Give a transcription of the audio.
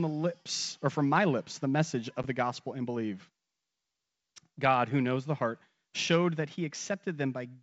the lips or from my lips the message of the gospel and believe. God, who knows the heart, showed that he accepted them by